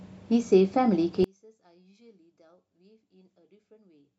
he said family cases are usually dealt with in a different way